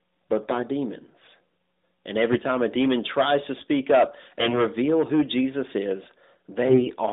but by demons. And every time a demon tries to speak up and reveal who Jesus is, they